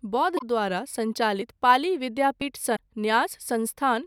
बौद्धसब द्वारा सञ्चालित पाली विद्यापीठ सन न्यास संस्थान